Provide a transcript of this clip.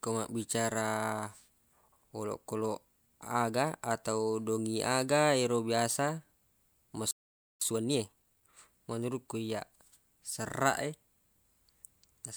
mabbicara olokoloq aga ato dongiq aga yero biasa messu wenni e menurukku iyyaq serraq e